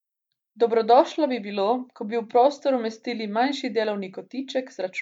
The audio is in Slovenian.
Dobrodošlo bi bilo, ko bi v prostor umestili manjši delovni kotiček z